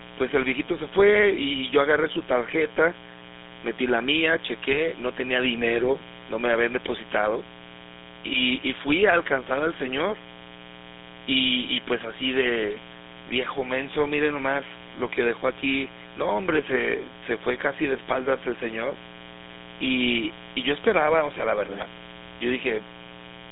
pues el viejito se fue y yo agarré su tarjeta, metí la mía, chequé, no tenía dinero, no me habían depositado y, y fui a alcanzar al señor y, y pues así de viejo menso, mire nomás lo que dejó aquí. No, hombre, se, se fue casi de espaldas el señor. Y, y yo esperaba, o sea, la verdad, yo dije,